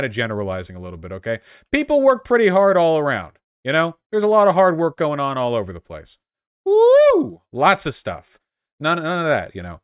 of generalizing a little bit, okay? People work pretty hard all around, you know? There's a lot of hard work going on all over the place. Woo! Lots of stuff. None, none of that, you know?